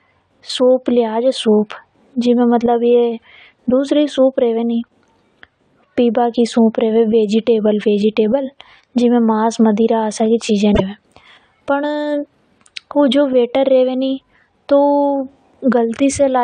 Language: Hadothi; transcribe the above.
सूप ले आना वे भी वेजिटेबल वाली जिम मांस मदिरा नि रेवे। पन उ वेटर मारे लिए दूसरी सूप ले